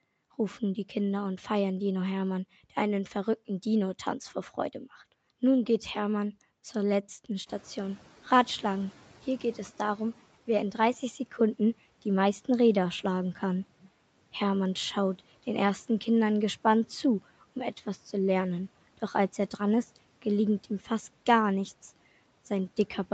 rufen die Kinder und feiern Dino Hermann, der einen verrückten Dino-Tanz vor Freude macht. Nun geht Hermann zur letzten Station. Radschlagen. Hier geht es darum, wer in 30 Sekunden die meisten Räder schlagen kann. Hermann schaut den ersten Kindern gespannt zu, um etwas zu lernen. Doch als er dran ist, gelingt ihm fast gar nichts. Sein dicker